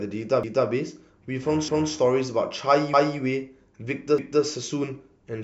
The Database We found stories about Chai Yee Wei Victor Sassoon and